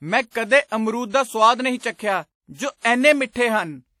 ਮੈਂ ਕਦੇ ਅਮਰੂਦ ਦਾ ਸੁਆਦ ਨਹੀਂ ਚੱਖਿਆ ਜੋ ਇੰਨੇ ਮਿੱਠੇ ਹਨ!